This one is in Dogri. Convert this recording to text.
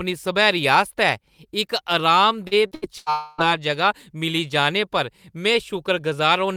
सब्हैरी आस्तै इक आरामदेह् ते छांऽदार जगह मिली जाने पर में शुकरगुजार